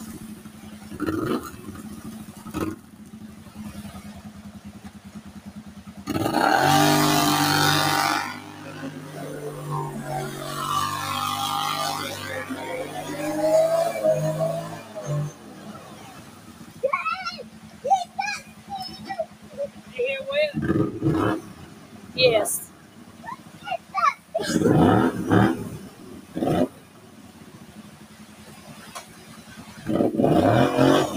Yes.